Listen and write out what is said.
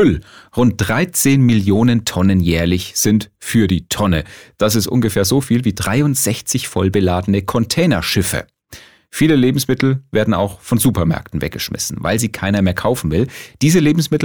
Müll. Rund 13 Millionen Tonnen jährlich sind für die Tonne. Das ist ungefähr so viel wie 63 vollbeladene Containerschiffe. Viele Lebensmittel werden auch von Supermärkten weggeschmissen, weil sie keiner mehr kaufen will. Diese Lebensmittel